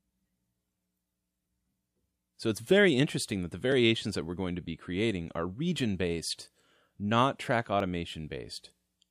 So it's very interesting that the variations that we're going to be creating are region based, not track automation based